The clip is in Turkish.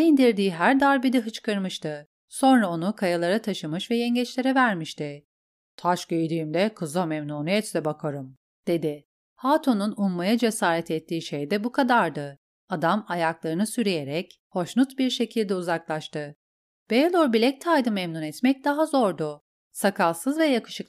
indirdiği her darbede hıçkırmıştı. Sonra onu kayalara taşımış ve yengeçlere vermişti. Taş giydiğimde kıza memnuniyetle bakarım, dedi. Hatun'un ummaya cesaret ettiği şey de bu kadardı. Adam ayaklarını sürüyerek hoşnut bir şekilde uzaklaştı. bilek taydı memnun etmek daha zordu. Sakalsız ve yakışıklı